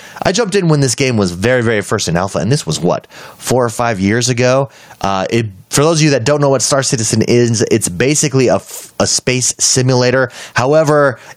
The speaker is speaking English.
I jumped in when this game was very, very first in alpha, and this was what four or five years ago. Uh, it for those of you that don't know what Star Citizen is, it's basically a, space simulator. However,